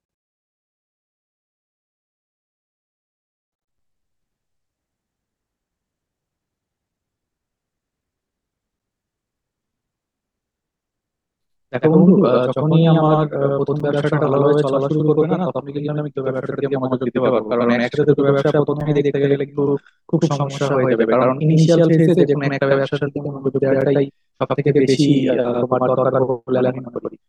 দেখো বন্ধু আহ, যখনই আমার আহ, প্রথম ব্যবসাটা ভালোভাবে চলা শুরু করবে না তখনই কিন্তু আমি দ্বিতীয় ব্যবসাটার দিকে মনোযোগ দিতে পারবো কারণ একসাথে দুটো ব্যবসা প্রথমেই দেখতে গেলে কিন্তু খুব সমস্যা হয়ে যাবে কারণ ইনিশিয়াল ফেজে যে কোনো একটা ব্যবসার দিকে মনোযোগ দেওয়াটাই সব থেকে বেশি আহ, তোমার দরকার বলে আমি মনে করি